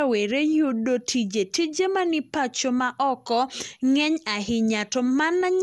rawere yudo tije. Tije mani pacho maoko ng'eny ahinya, to mana